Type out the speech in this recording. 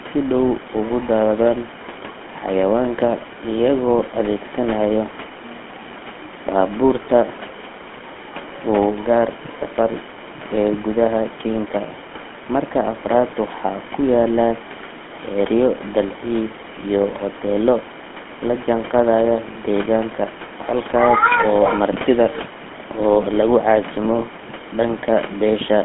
si dhow ugu daawadaan xayawaanka iyagoo adeegsanaya baabuurta u gaar ah safari ee gudaha keynta. Marka afraad, waxaa ku yaalla xeryo dalxiis iyo hoteello la jaanqaadaya deegaanka, halkaas oo martida lagu casuumo dhaqanka beesha